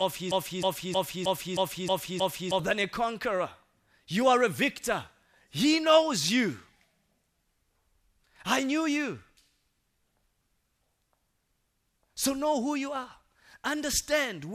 than a conqueror, you are a victor. He knows you. I knew you. So know who you are, understand where